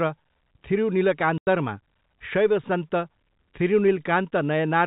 थिरुनिलकान्तरमा शैव सन्त थिरुनिलकान्त नयनारको